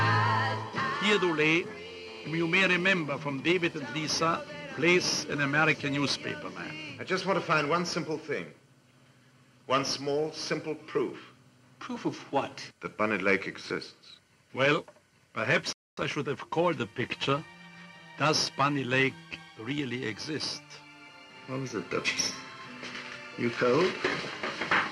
Keir Dullea, whom you may remember from David and Lisa, plays an American newspaperman. I just want to find one simple thing. One small, simple proof. Proof of what? That Bunny Lake exists. Well, Perhaps I should have called the picture, Does Bunny Lake Really Exist? What was it, Duchess? You cold?